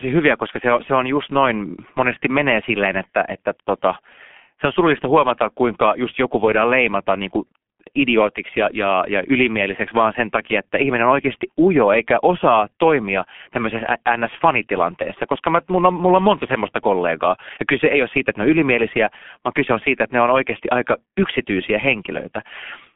tosi hyviä, koska se on, se on just noin, monesti menee silleen, että, että tota, se on surullista huomata, kuinka just joku voidaan leimata niin kuin idiootiksi ja, ja, ja ylimieliseksi vaan sen takia, että ihminen on oikeasti ujo eikä osaa toimia tämmöisessä NS-fanitilanteessa, koska mä, mun on, mulla on monta semmoista kollegaa. Ja kyse ei ole siitä, että ne on ylimielisiä, vaan kyse on siitä, että ne on oikeasti aika yksityisiä henkilöitä